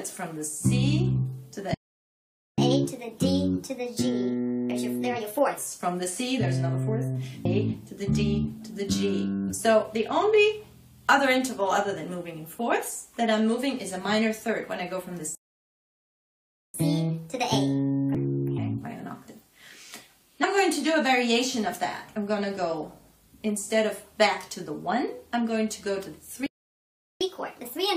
from the C to the A, to the D, to the G. There's your, there are your fourths. From the C, there's another fourth, A, to the D, to the G. So the only other interval other than moving in fourths that I'm moving is a minor third when I go from the C to the A, from okay, by an octave. Now I'm going to do a variation of that. I'm going to go, instead of back to the one, I'm going to go to the three chord. The three and